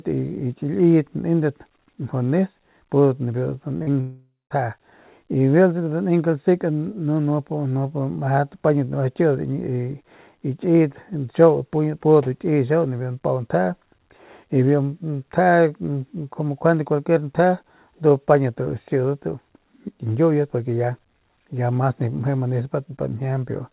y ki liyet nendat mjau nes pudat nibiu daneng njee y nibiu daneng ke lasekan ni nup pañat meset kidat y kiyet xiau pudat ru kiyat biu mpau njee y biu njee njuande cuaquier njee ndu pañat ru ki xikidat ki ñkiuyet pa que ya mas nip mje manesbat que njajañp